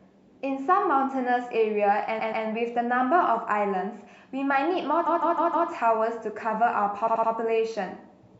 in some mountainous area and with the number of islands we might need more towers to cover our population